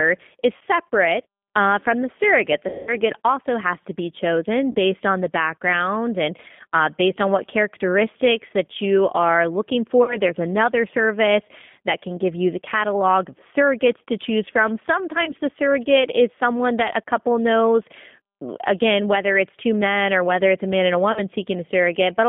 is separate uh, from the surrogate. The surrogate also has to be chosen based on the background and uh, based on what characteristics that you are looking for. There's another service that can give you the catalog of surrogates to choose from. Sometimes the surrogate is someone that a couple knows again, whether it's two men or whether it's a man and a woman seeking a surrogate, but